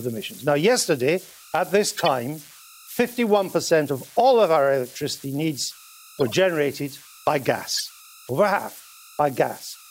the missions. Now, yesterday, at this time, 51% of all of our electricity needs were generated by gas, over half by gas.